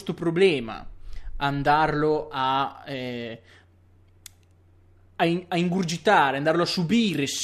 problema andarlo a, eh, a, in, a ingurgitare, andarlo a subire